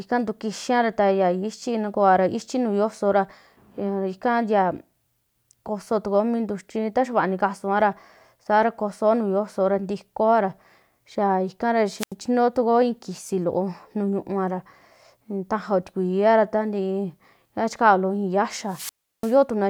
ika ntuu kixiia ta yaa ichii na kooa ra ichi nujuu yo'oso, ra ika ya koso'o toko ntuchi ta vaa nikasua saa ra kosooa ra ntikooa ya ika, ra chintukuo kisii lo'o nu ñu'u va ra ntasajao tikui ra ntantii ika chikao loo ijii yaxaa, yoo tuna